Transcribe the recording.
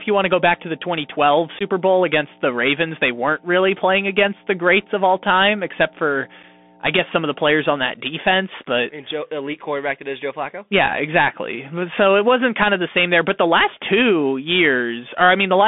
you want to go back to the 2012 Super Bowl against the Ravens, they weren't really playing against the greats of all time except for I guess some of the players on that defense, but and Joe, elite quarterback that is Joe Flacco. Yeah, exactly. So it wasn't kind of the same there. But the last two years, or I mean, the last